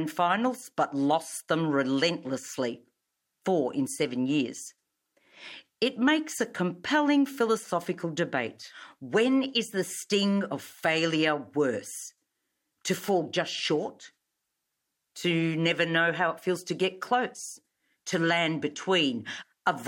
finals but lost them relentlessly, four in seven years. It makes a compelling philosophical debate. When is the sting of failure worse? To fall just short? To never know how it feels to get close? To land between,